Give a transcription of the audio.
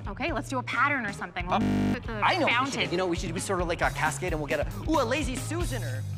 Okay, let's do a pattern or something. We'll uh, out the I know fountain. you know, we should be sort of like a cascade and we'll get a, ooh, a lazy Susan or,